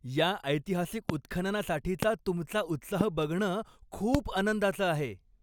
या ऐतिहासिक उत्खननासाठीचा तुमचा उत्साह बघणं खूप आनंदाचं आहे!